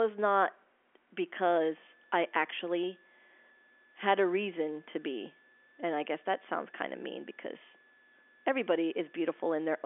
was not because I actually had a reason to be. And I guess that sounds kind of mean because everybody is beautiful in their